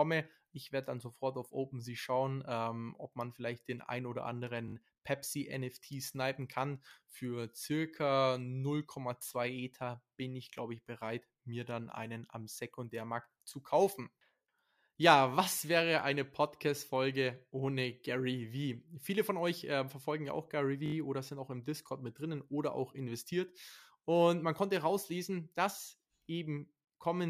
komme, ich werde dann sofort auf OpenSea schauen, ähm, ob man vielleicht den ein oder anderen Pepsi NFT snipen kann. Für circa 0,2 Ether bin ich, glaube ich, bereit, mir dann einen am Sekundärmarkt zu kaufen. Ja, was wäre eine Podcast-Folge ohne Gary Vee? Viele von euch äh, verfolgen ja auch Gary Vee oder sind auch im Discord mit drinnen oder auch investiert. Und man konnte rauslesen, dass eben kommende